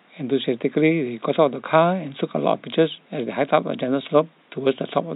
enthusiastically they got out of the car and took a lot of pictures as they hiked up a gentle slope towards the top of